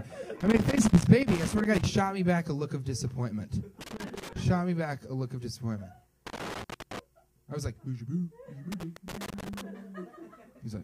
I made a face at this baby. I swear to God, he shot me back a look of disappointment. shot me back a look of disappointment. I was like, he's like,